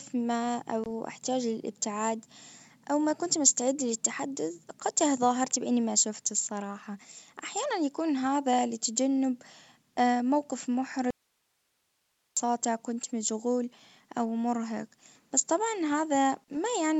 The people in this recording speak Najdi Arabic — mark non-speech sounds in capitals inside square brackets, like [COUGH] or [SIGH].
ما او احتاج للابتعاد او ما كنت مستعد للتحدث قد تظاهرت باني ما شفت الصراحة احيانا يكون هذا لتجنب [HESITATION] موقف محرج ببساطة كنت مشغول او مرهق بس طبعا هذا ما يعني